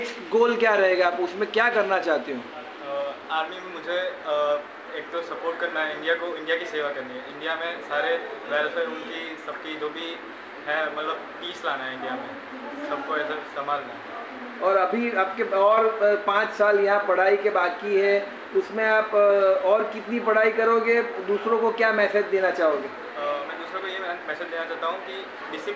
next गोल क्या रहेगा आप उसमें क्या करना चाहते हो आर्मी में मुझे आ, एक तो सपोर्ट करना है इंडिया को इंडिया की सेवा करनी है इंडिया में सारे वेलफेयर उनकी सबकी जो भी है मतलब पीस लाना है इंडिया में सबको ऐसा संभालना है और अभी आपके और पाँच साल यहाँ पढ़ाई के बाकी है उसमें आप और कितनी पढ़ाई करोगे दूसरों को क्या मैसेज देना चाहोगे आ, मैं दूसरों को ये मैसेज देना चाहता हूँ कि डिसिप्लिन